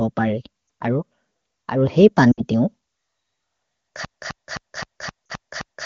बोबो परे। अर्रो। अर्रो हेइ पनि तेउन्। खै